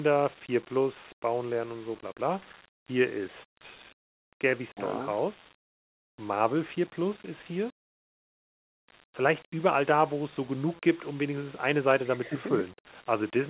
Kinder 4 Plus, bauen lernen und so, bla bla. Hier ist Gabby's Dollhouse. Ja. Marvel 4 Plus ist hier. Vielleicht überall da, wo es so genug gibt, um wenigstens eine Seite damit zu füllen. Also Disney